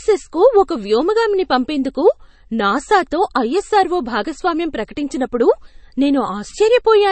ISS కు ఒక వ్యోమగామిని పంపేందుకు నాసా తో ఐఎస్ఆర్ఓ భాగస్వామ్యం ప్రకటించినప్పుడు నేను ఆశ్చర్యపోయాను!